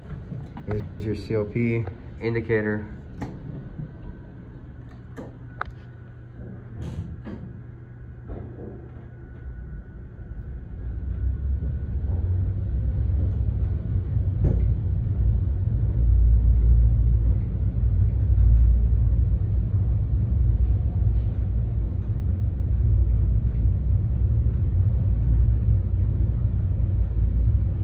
Here's your COP indicator.